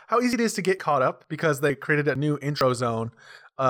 easy it is to get caught up because they created a new intro zone uh,